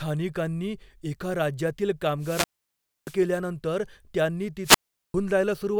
स्थानिकांनी एका राज्यातील कामगारांवर केल्यानंतर त्यांनी निघून जायला सुरुवात